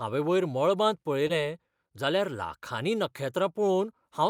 हांवें वयर मळबांत पळयलें जाल्यार लाखांनी नखेत्रां पळोवन हांव